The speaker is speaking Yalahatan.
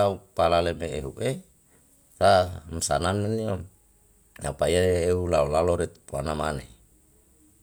palale me ehu taa'm sanan neo lapa eu lalo lalo re tupuana mane